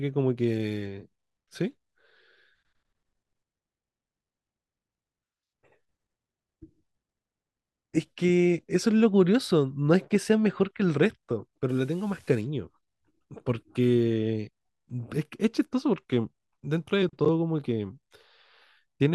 que como que... ¿Sí? Es que eso es lo curioso, no es que sea mejor que el resto, pero le tengo más cariño, porque es, que- es chistoso porque dentro de todo como que